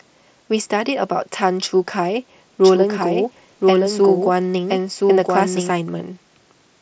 we studied about Tan Choo Kai Roland Goh and Su Guaning in the class assignment